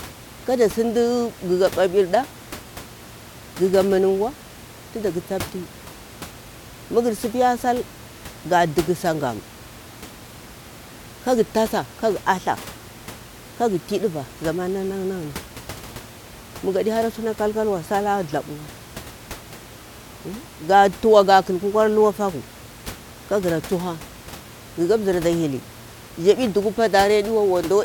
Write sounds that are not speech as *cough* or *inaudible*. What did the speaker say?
Kada sin ga ɓaɓirda ga muni gwan mahgha sifiya sal ga duk sagam kagu tasa kagha a tha kagu ti ɗuva magaɗi lara suna kal- kal wa ta thab'ya ga tuwa ga khal kukwa 'ya kara lukwa faku kaghara tsuhu, ghaka mzir ata hili mzɓi duku wandu ɗiwa *laughs* patari aɗiwa